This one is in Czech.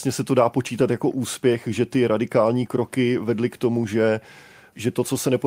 se to dá počítat jako úspěch, že ty radikální kroky vedly k tomu, že, že to, co se